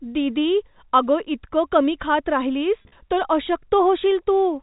दीदी, अगं इतकं कमी खात राहिलीस तर अशक्त होशील तू.